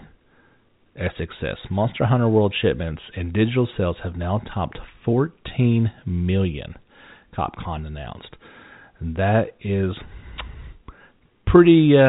a success. Monster Hunter World shipments and digital sales have now topped 14 million, Capcom announced. That is pretty uh,